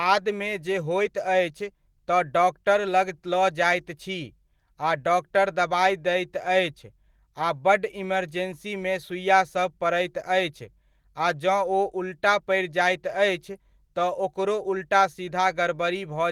बादमे जे होइत अछि तऽ डॉक्टर लग लऽ जाइत छी आ डॉक्टर दबाइ दैत अछि, आ बड्ड इमर्जेन्सीमे सुइआ सब पड़ैत अछि, आ जँ ओ उलटा पड़ि जाइत अछि, तऽ ओकरो उलटा सीधा गड़बड़ी भऽ